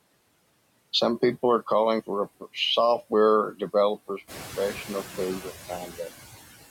Some people are calling for a software developers' professional code of conduct.